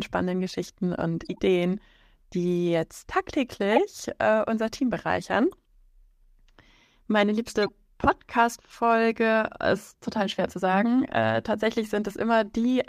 spannenden Geschichten und Ideen, die jetzt tagtäglich äh, unser Team bereichern. Meine liebste Podcast-Folge ist total schwer zu sagen. Äh, tatsächlich sind es immer die